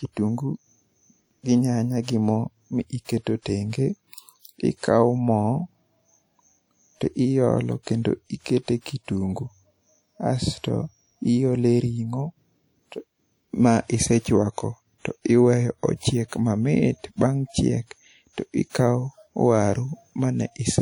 kitungu gi nyanya gi mo miketo tenge, ikawo mo to iolo kendo ikete kitungu asto iole ring'o ma isechwako to iweyo ochiek mamit. Bang' chiek to ikawo waru mane